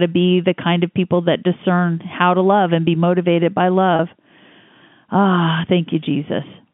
to be the kind of people that discern how to love and be motivated by love. Ah, oh, thank you, Jesus.